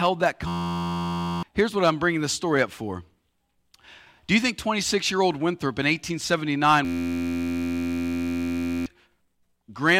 held that here's what I'm bringing this story up for. Do you think 26 year old Winthrop in 1879